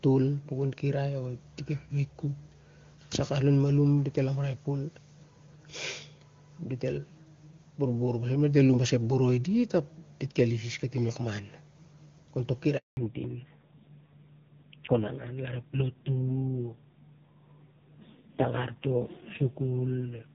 tol a pukun. Kirai o i tik ep week kut sai kawas lon malum dit ambrai pol dit e borbor pal ap dit elum pas ep boroi dit ap dit kel isis tatim lakman kon toh kirai tintin kon angan lar ep lotu, tagar to suku